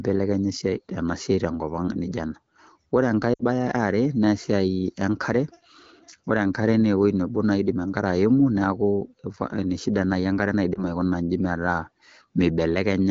pemeibelekenya enasiai tenkop ang' nijo ena. Ore enkae ebae eare, nesiai enkare, ore enkare na ewei nebo nai idim enkare aimu, neeku eneshida nai enkare naidim aikuna iji metaa mibelekenya